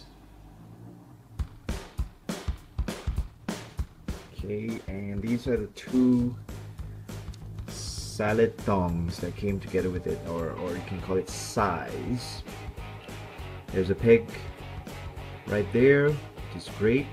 Okay, and these are the two salad thongs that came together with it, or, or you can call it sais. There's a pig right there, which is great.